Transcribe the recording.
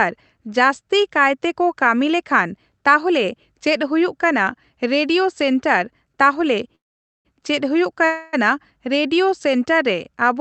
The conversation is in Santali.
ᱡᱟᱹᱥᱛᱤ ᱠᱟᱭᱛᱮ ᱠᱚ ᱠᱟᱹᱢᱤ ᱞᱮᱠᱷᱟᱱ ᱛᱟᱦᱞᱮ ᱪᱮᱫ ᱦᱩᱭᱩᱜ ᱠᱟᱱᱟ ᱨᱮᱰᱤᱭᱳ ᱥᱮᱱᱴᱟᱨ ᱛᱟᱦᱞᱮ ᱪᱮᱫ ᱦᱩᱭᱩᱜ ᱠᱟᱱᱟ ᱨᱮᱰᱤᱭᱳ ᱥᱮᱱᱴᱟᱨ ᱨᱮ